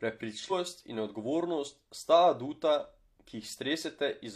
Prepričljivost in odgovornost sta aduta, ki jih stresete iz